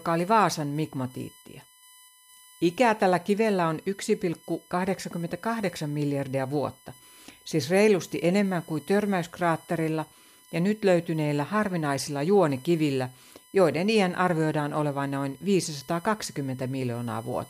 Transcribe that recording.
joka oli Vaasan migmatiittia. Ikää tällä kivellä on 1,88 miljardia vuotta, siis reilusti enemmän kuin törmäyskraatterilla ja nyt löytyneillä harvinaisilla juonikivillä, joiden iän arvioidaan olevan noin 520 miljoonaa vuotta.